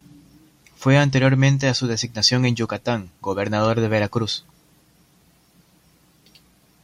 Fue anteriormente a su designación en Yucatán, gobernador de Veracruz.